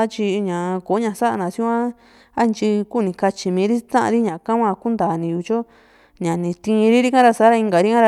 tyi ña koña sana síu a ntyi kuni katyimiri si ta´ri ñaka hua kuntani yu tyo ñani tiiriri ka sa´ra inka ri kara